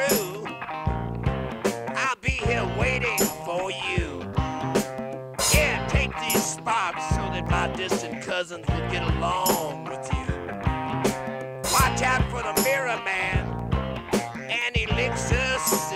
my distant cousins will get along with you. Watch out for the mirror man and elixir